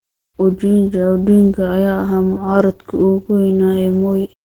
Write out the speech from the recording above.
Oginga Odinga ayaa ahaa mucaaradkii ugu weynaa ee Moi.